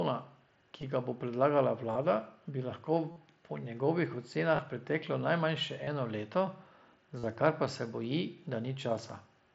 ki ga bo predlagala vlada, bi lahko po njegovih ocenah preteklo najmanj še eno leto, za kar pa se boji, da ni časa.